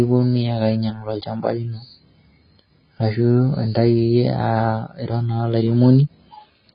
naikiponunui ake ainyiang tolchamba lino arashu intai iyie uh, ira naa olairemoni